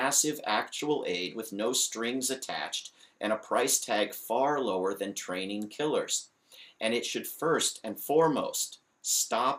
massive actual aid with no strings attached and a price tag far lower than training killers. And it should first and foremost stop